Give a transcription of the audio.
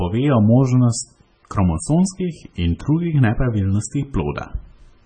napovejo možnost kromosomskih in drugih nepravilnosti ploda.